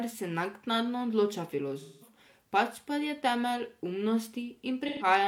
se naknadno odloča filozof, pač pa je temelj umnosti in prihajanja